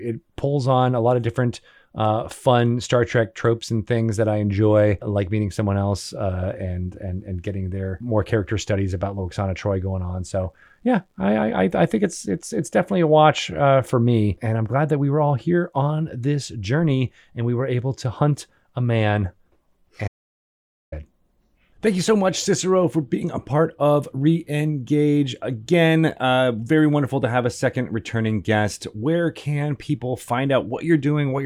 it pulls on a lot of different uh, fun Star Trek tropes and things that I enjoy, like meeting someone else uh, and and and getting their more character studies about Lwaxana Troi going on. So yeah, I, I I think it's it's it's definitely a watch uh, for me, and I'm glad that we were all here on this journey and we were able to hunt a man dead. Thank you so much, Cicero, for being a part of Reengage again. Uh, very wonderful to have a second returning guest. Where can people find out what you're doing, what